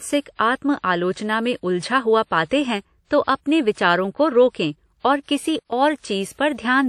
मानसिक आत्म आलोचना में उलझा हुआ पाते हैं तो अपने विचारों को रोकें और किसी और चीज पर ध्यान